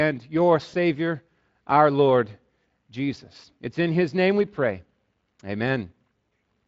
and your Savior, our Lord Jesus. It's in His name we pray. Amen.